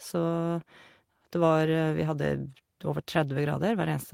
Så det var vi hadde over tredve grader hver eneste